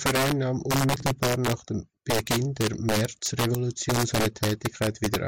Verein nahm unmittelbar nach dem Beginn der Märzrevolution seine Tätigkeit wieder